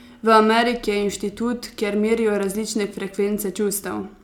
V Ameriki je institut, kjer merijo različne frekvence čustev.